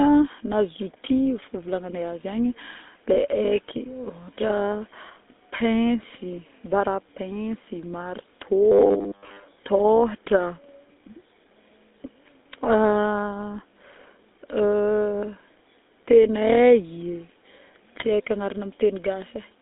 na z'outil fivolagnagna azy agny le haiky pince.yy bara pince.yy marteau, tôhatra tenaille.yy ts haiky agnaragna aminy tegny gasy ee